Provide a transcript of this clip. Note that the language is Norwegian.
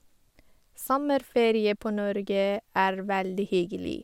Sommerferie på Norge er veldig hyggelig.